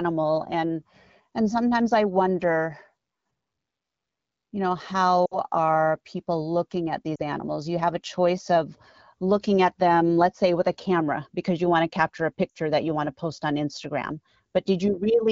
animal and and sometimes i wonder you know how are people looking at these animals you have a choice of looking at them let's say with a camera because you want to capture a picture that you want to post on instagram but did you really